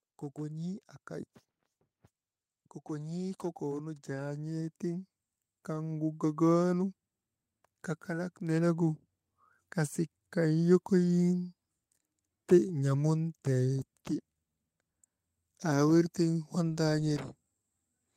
kokon̰ii akay, kokon̰ii kokoonu jaa n̰ee tiŋ kaŋgu gagaanu kakalak nenegu kasik kan yokoyin, ti n̰amuntee ti, aa wir tiŋ wandaan̰ir